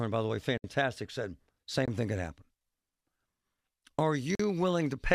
by the way, fantastic, said same thing could happen. Are you willing to pay